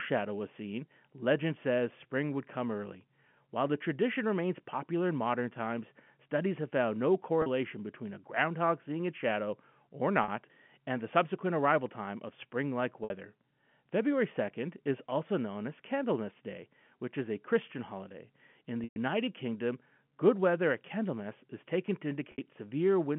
shadow was seen, legend says spring would come early. While the tradition remains popular in modern times, studies have found no correlation between a groundhog seeing its shadow or not and the subsequent arrival time of spring like weather. February 2nd is also known as Candlemas Day, which is a Christian holiday. In the United Kingdom, good weather at Candlemas is taken to indicate severe winter